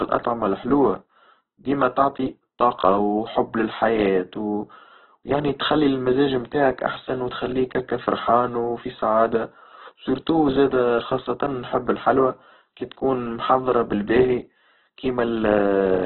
الأطعمة الحلوة ديما تعطي طاقة وحب للحياة ويعني تخلي المزاج متاعك أحسن وتخليك هكا فرحان وفي سعادة سورتو زادة خاصة نحب الحلوى كي تكون محضرة بالباهي، كيما